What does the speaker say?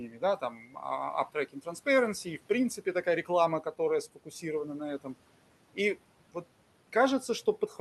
да, там, а, uptracking transparency, и, в принципе, такая реклама, которая сфокусирована на этом. И вот кажется, что